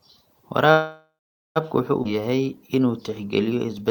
Waraabka wuxuu yahay inuu tixgeliyo isbeddelka